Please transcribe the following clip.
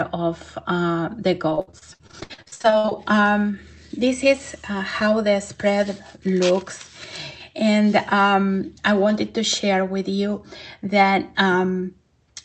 of the goats so um, this is uh, how the spread looks and um, I wanted to share with you that um,